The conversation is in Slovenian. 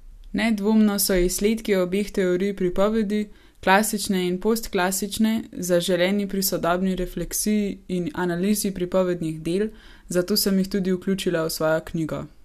Nedvomno so izsledki obeh teorij pripovedi, klasične in postklasične, zaželeni pri sodobni refleksiji in analizi pripovednih del, zato sem jih tudi vključila v svojo knjigo.